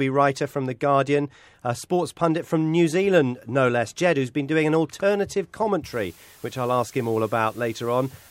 writer from the Guardian, a sports pundit from New Zealand, no less, Jed, who's been doing an alternative commentary, which I'll ask him all about later on.